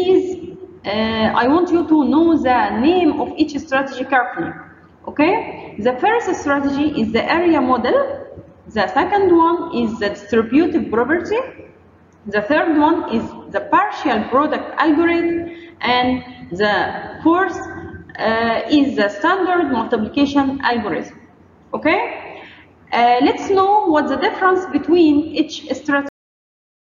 please uh, I want you to know the name of each strategy carefully okay the first strategy is the area model the second one is the distributive property the third one is the partial product algorithm and the fourth uh, is the standard multiplication algorithm okay uh, let's know what the difference between each strategy